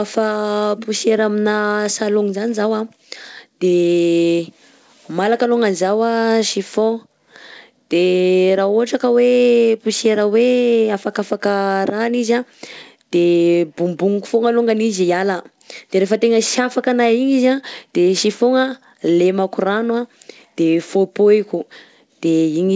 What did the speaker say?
hamafa poussière amina salon zany zaho: de malaka alongany zaho a chiffon ,de raha ohatra ka hoe poussière hoe afakafaka arahany izy an de bombogniko fogna alongany izy hiala, de rehefa tegna tsy afakanay igny izy de chiffon lemako rano a de faopaohiko de igny